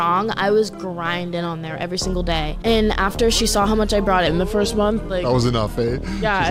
wrong. I was grinding on there every single day. And after she saw how much I brought in the first month, like. That was enough, eh? Yeah, She's